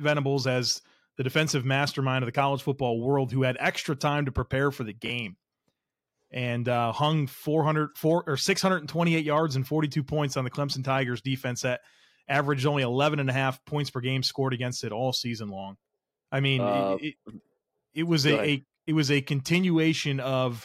Venables as the defensive mastermind of the college football world, who had extra time to prepare for the game and uh, hung 400 four, or 628 yards and 42 points on the Clemson Tigers defense that averaged only 11 and a half points per game scored against it all season long. I mean, uh, it, it, it, was a, a it was a continuation of